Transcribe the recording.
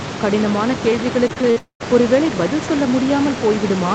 கடினமான கேள்விகளுக்கு ஒரு வேளை பதில் சொல்ல முடியாமல் போய்விடுமா